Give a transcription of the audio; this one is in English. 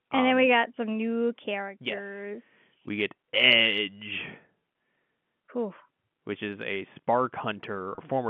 And um, then we got some new characters. Yes. We get Edge. Whew. Which is a spark hunter or former